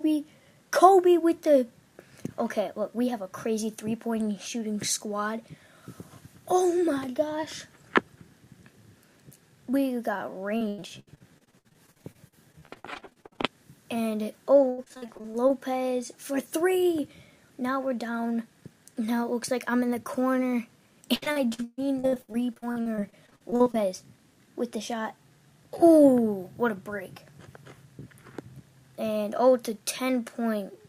Kobe with the. Okay, look, we have a crazy three point shooting squad. Oh my gosh. We got range. And oh, looks like Lopez for three. Now we're down. Now it looks like I'm in the corner. And I drained the three pointer. Lopez with the shot. Oh, what a break. And oh, it's a 10 point